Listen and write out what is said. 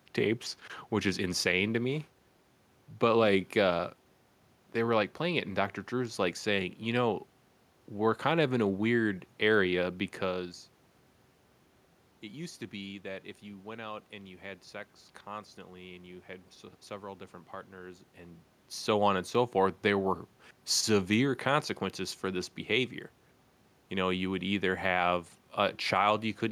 tapes, which is insane to me. But like uh, they were like playing it, and Dr. Drew's like saying, you know, we're kind of in a weird area because it used to be that if you went out and you had sex constantly and you had s- several different partners and so on and so forth, there were severe consequences for this behavior. You know, you would either have a child you couldn't